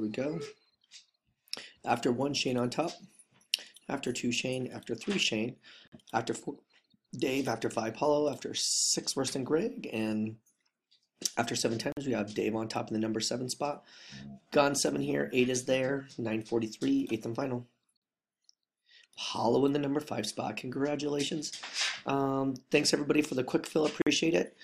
we go. After one, Shane on top. After two, Shane. After three, Shane. After four, Dave. After five, Apollo. After six, Rustin Greg. And after seven times, we have Dave on top in the number seven spot. Gone seven here. Eight is there. 943, eighth and final. Apollo in the number five spot. Congratulations. Um, thanks everybody for the quick fill. Appreciate it.